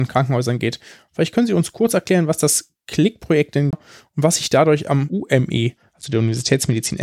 in Krankenhäusern geht. Vielleicht können Sie uns kurz erklären, was das Klick-Projekt denn und was sich dadurch am UME, also der Universitätsmedizin